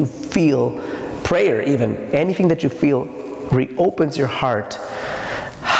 feel, prayer even, anything that you feel reopens your heart.